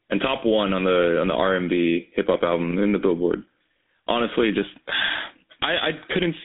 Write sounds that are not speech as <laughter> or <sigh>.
and top one on the on the R&B hip hop album in the Billboard. Honestly, just <sighs> I, I couldn't see